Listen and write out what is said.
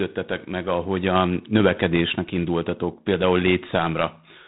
küzdöttetek meg, ahogy a növekedésnek indultatok, például létszámra?